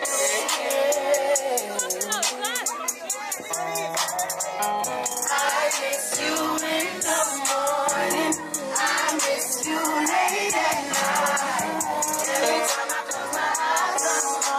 nigga. I miss you,